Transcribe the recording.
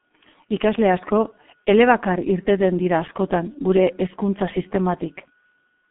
Ikasle asko elebakar irteten dira askotan gure hezkuntza sistematik.